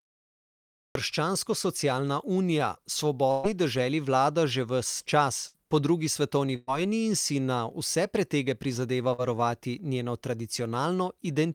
Krščanskosocialna unija svobodni deželi vlada že ves čas po drugi svetovni vojni in si na vse pretege prizadeva varovati njeno tradicionalno